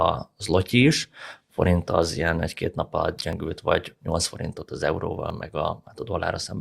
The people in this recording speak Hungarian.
a zloty is, forint az ilyen egy-két nap alatt gyengült, vagy 8 forintot az euróval, meg a, hát a dollárra szemben